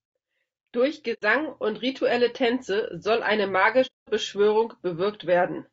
Durch Gesang und rituelle Tänze soll eine magische Beschwörung bewirkt werden.